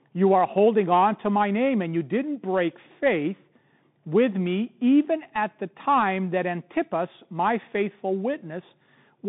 You are holding on to my name, and you didn't break faith with me even at the time that Antipas, my faithful witness,